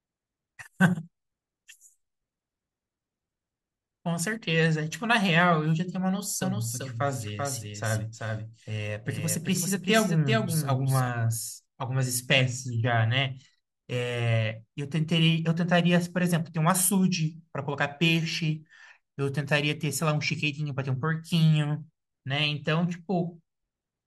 Com certeza. Tipo, na real, eu já tenho uma noção do que fazer, assim, sabe? É, porque você precisa ter alguns, algumas, algumas espécies já, né? É, eu tentarei, eu tentaria, por exemplo, ter um açude para colocar peixe, eu tentaria ter, sei lá, um chiqueirinho para ter um porquinho, né? Então, tipo,